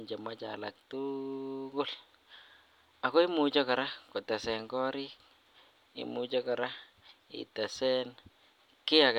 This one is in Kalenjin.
chemoche alak tukul, ak ko imuche kora kotesen korik, imuche kora itesen kii